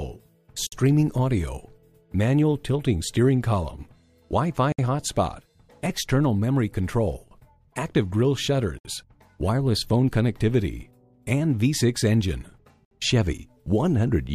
streaming audio, manual tilting steering column, Wi-Fi hotspot, external memory control, active grille shutters, wireless phone connectivity, and V6 engine. Chevy, 100